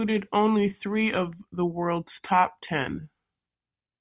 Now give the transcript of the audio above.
only three of the world's top ten.